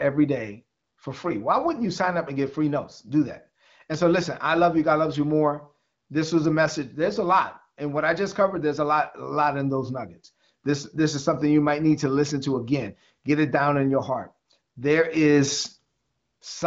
every day for free. Why wouldn't you sign up and get free notes? Do that. And so listen, I love you. God loves you more. This was a message. There's a lot. And what I just covered, there's a lot, a lot in those nuggets. This, this is something you might need to listen to again. Get it down in your heart. There is